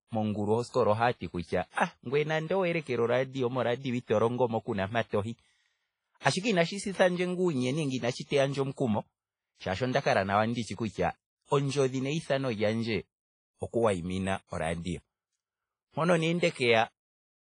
mongulu yoskola ohati kutya, ah! Ngwee nande weelekele oradio. moradio ito longomo kuna mpa tohi, ashike inashi sithandje nguu nye nenge inashi teyandje omukumo shaashi ondakala nawa ndishi kutya ondjodhi neyithano lyandje oku wayimina oradio, mpono ne ndekaya,